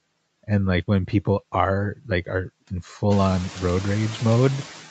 and like when people are like are in full on road rage mode